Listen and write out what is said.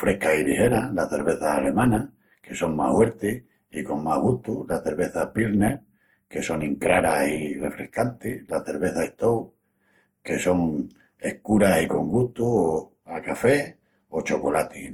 frescas i ligeras; las cervezas alemanas, que son más huertis i con más gustu; las cervezas pilsner, que sonin craras i refrescantis; las cervezas stout, que son escuras i con gustu a café o chocolati;